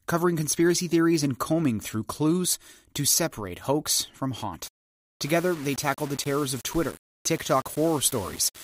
covering conspiracy theories and combing through clues to separate hoax from haunt. Together, they tackle the terrors of Twitter, TikTok horror stories,